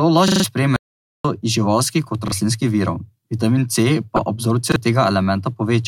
Telo lažje sprejme iz živalskih kot rastlinskih virov, vitamin C pa absorpcijo tega elementa poveča.